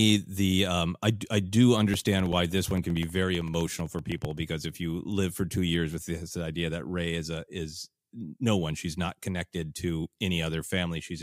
me the um, I I do understand why this one can be very emotional for people because if you live for two years with this idea that Rey is a is no one. She's not connected to any other family. She's